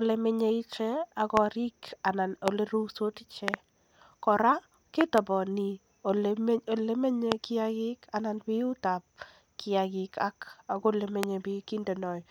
ole menye ichek korik anan ole ruitos ichek, kora kitoboni biyut ab kiagik ak ole menye biik kindoi